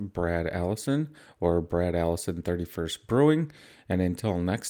Brad Allison or Brad Allison 31st Brewing. And until next